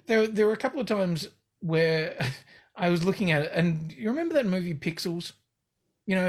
There, there were a couple of times where I was looking at it, and you remember that movie Pixels? You know,